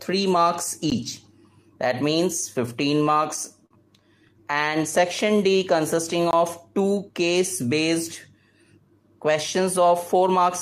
3 marks each that means 15 marks and section D consisting of 2 case based questions of 4 marks